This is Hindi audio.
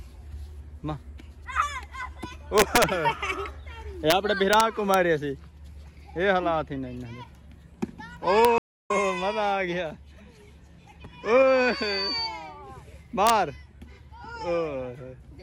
ये अपने भिराग को मारे से ये हालात ही नहीं ओहो मजा आ गया मार